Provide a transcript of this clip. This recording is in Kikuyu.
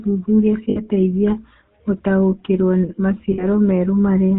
ũthuthuria cirateithia gũtaũkĩrũo maciaro merũ marĩa